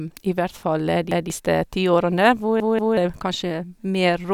I hvert fall de siste ti årene, hvor jeg hadde kanskje mer